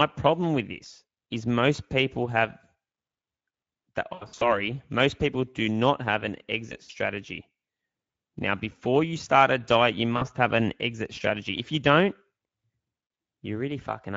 problem with this is most people have that are oh, uh, sorry, most people do not have an exit strategy. Now, before you start a diet, you must have an exit strategy. If you don't, you're really fucking